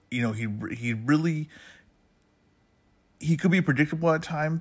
you know he he really he could be predictable at times,